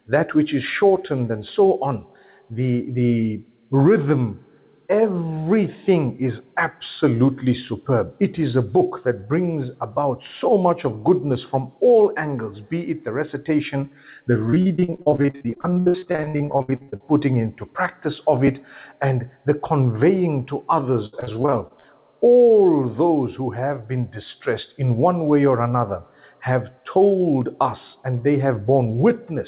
that which is shortened and so on, the, the rhythm Everything is absolutely superb. It is a book that brings about so much of goodness from all angles, be it the recitation, the reading of it, the understanding of it, the putting into practice of it, and the conveying to others as well. All those who have been distressed in one way or another have told us and they have borne witness